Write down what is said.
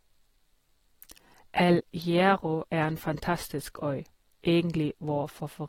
El Hierro er en fantastisk øy (egentlig vår